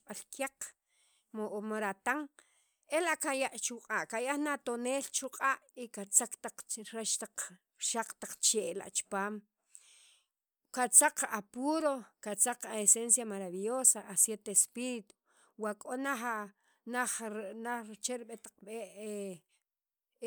kiyaq maratan ela' kaya' chu q'a' kaya' jun atoneel chu'q'a' y katzak taq rax xaq taq chee la' chipaam katzak a puro katza a esencia marravillosa a siete espiritu o naj naj ri che' rib'e' taq b'e